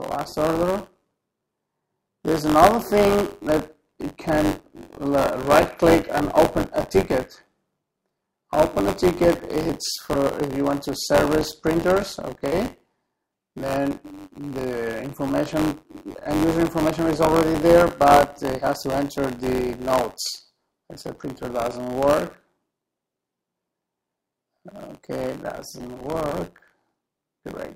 last order there's another thing that you can right click and open a ticket open a ticket it's for if you want to service printers okay then the information end user information is already there, but it has to enter the notes. Let's say printer doesn't work. Okay, doesn't work. Great.